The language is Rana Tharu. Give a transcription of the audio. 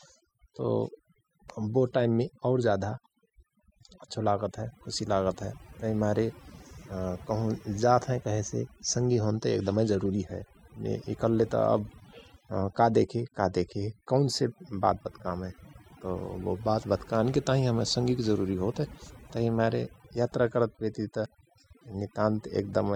तओ बो टाईममे और जादा अच्छो लागत हय खुशि लागत हय । तहि मारे कहुँ जात हय कहेसे संगी होन त एक दमय जरुरी हय । इकल्ले त अव का देखे का देखे कौनसे बात बत्कामय तओ बो बात बत्कानकेताहिँ फिर हमय संगिक जरुरीहोत हय । तहिक मारे यात्रा करत पेति त नितान्त एकदमय